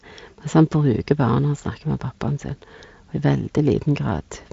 Men som han bruker bare når han snakker med pappaen sin, og i veldig liten grad